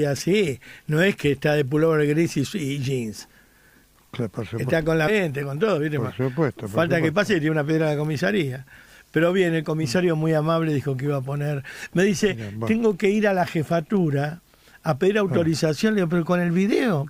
así, no es que está de pullover gris y, jeans. está con la fluorescente, con todo, ¿viste? Por supuesto. Falta que pase y tiene una piedra de comisaría. Pero bien, el comisario muy amable dijo que iba a poner. Me dice, tengo que ir a la jefatura a pedir autorización. Le digo, pero con el video,